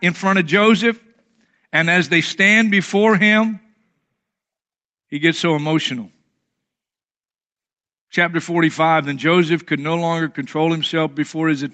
in front of Joseph. And as they stand before him, he gets so emotional. Chapter 45 Then Joseph could no longer control himself before his